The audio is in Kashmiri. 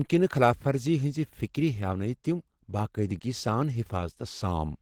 مُمکِنہٕ خلاف ورزی ہنزِ فِكرِ ہیاونٲوۍ تِم باقٲعدگی سان حفاظتس سام ۔